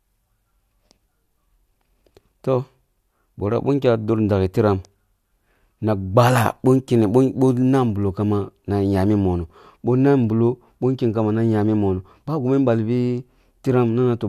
Toh, barah bi kyam dur dageh firam na ballah, bo kenneh boh nah bulloh kambana yah mi monah, boh nab bulloh bon ken kauba na yah mi monoh, ba gimi ya ballibi tiram na nah toh